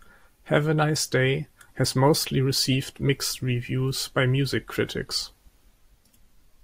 "Have a Nice Day" has mostly received mixed reviews by music critics.